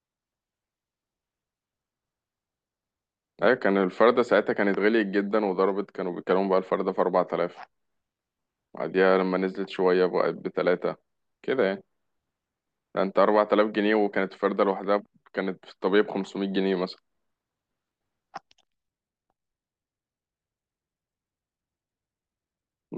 أيوة كان الفردة ساعتها كانت غليت جدا وضربت كانوا بيتكلموا بقى الفردة في 4000 بعديها لما نزلت شوية بقت بتلاتة كده يعني ده أنت 4000 جنيه وكانت الفردة لوحدها كانت في الطبيعي ب 500 جنيه مثلا